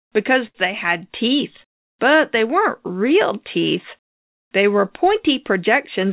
because they had teeth, but they weren't real teeth. They were pointy projections